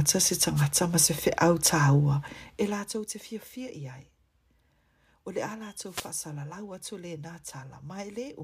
se tangata ma se fe au tā ua e lātou te fia fia i ai. O le a lātou whasala lau atu le nā tala ma e le